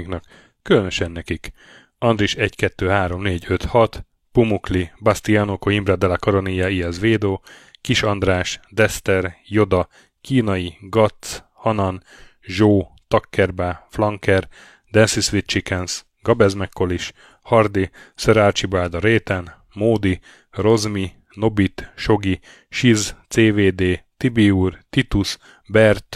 különösen nekik. Andris 123456, Pumukli, Bastiano Coimbra de la Coronia Iaz Védó, Kis András, Dester, Joda, Kínai, Gatz, Hanan, Zsó, Takkerbá, Flanker, Dancy with Chickens, Gabez Mekkolis, Hardy, Szerácsi Bálda Réten, Módi, Rozmi, Nobit, Sogi, Siz, CVD, Tibiur, Titus, Bert,